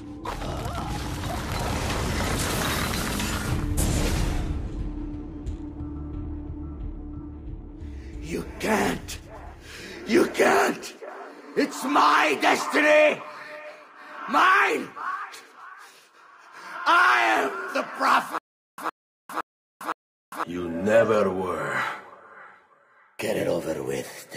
You can't. You can't. It's my destiny. Mine. I am the prophet. You never were. Get it over with,